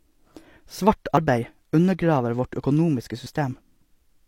Svart arbeid undergraver vårt økonomiske system.